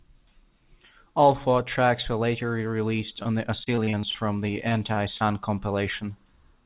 All four tracks were later re-released on the Oscillons from the Anti-Sun compilation.